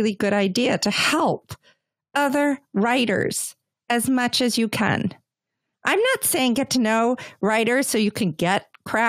good idea to help other writers as much as you can. I'm not saying get to know writers so you can get crap